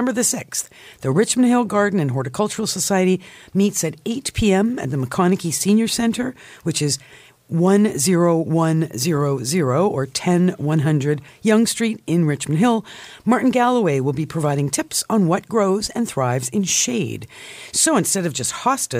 the 6th, the Richmond Hill Garden and Horticultural Society meets at 8 p.m. at the McConaghy Senior Center, which is 10100 or 10100 Yonge Street in Richmond Hill, Martin Galloway will be providing tips on what grows and thrives in shade. So instead of just hostas,